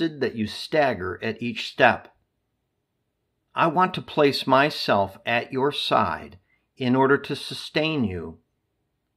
that you stagger at each step. I want to place myself at your side in order to sustain you